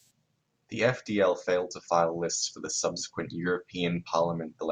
The FdL failed to file lists for the subsequent European Parliament